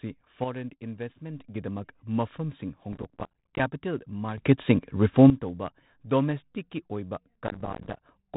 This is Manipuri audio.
ꯑꯁꯤ ꯐꯣꯔꯦꯟ ꯏꯟꯚꯦꯁꯠꯃꯦꯟꯠꯒꯤꯗꯃꯛ ꯃꯐꯝꯁꯤꯡ ꯍꯣꯡꯗꯣꯛꯄ, ꯀꯦꯄꯤꯇꯦꯜ ꯃꯥꯔꯀꯦꯠꯁꯤꯡ ꯔꯤꯐꯣꯔꯝ ꯇꯧꯕ, ꯗꯣꯃꯦꯁꯇꯤꯛꯀꯤ ꯑꯣꯏꯕ ꯀꯔꯕꯥꯔꯗ